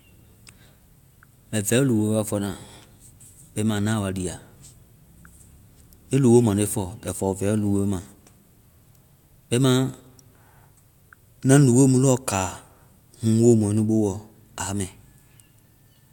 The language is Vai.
Mɛ vɛi luwoe wa fɔ na. Bɛma naa wa lia. Me luwo mande fɔ ai fɔ vɛi luwoe ma. Bɛma ŋna luwoo mu lɔ káa ŋ womɔɛ nu booɔ, aa mɛ.